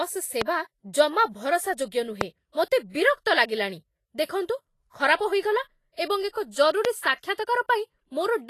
Bus ସେବା ଜମା ଭରସାଯୋଗ୍ୟ ନୁହେଁ, ମୋତେ ବିରକ୍ତ ଲାଗିଲାଣି। ଦେଖନ୍ତୁ ଖରାପ ହୋଇଗଲା, ଏବଂ ଏକ ଜରୁରୀ ସାକ୍ଷାତକାର ପାଇଁ ମୋର